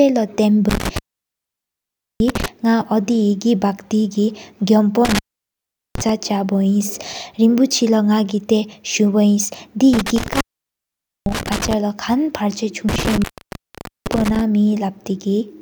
ཐེན་བོའི་ཐེན་མེ་ཡོཪ་ཟག་ཏེ་ན་གོ་དེ་ཧེ་གེ། བར་སྟེ་གི་གོམ་བོ་ནང་རིན་པོ་ཆེ་ལྕག་ལྕག་དི་ཀིན། རིན་པོ་ཆེ་ལོ་ཏེ་ན་གི་སོ་སྦ་ཨིན་ཏེ་དི་ཧེ་གེ། སྤར་ཆ་ལ་ཟུན་ཆ་མུ་ཟེ་པོ་ནང་མེ་ལབ་ཏེ་གི།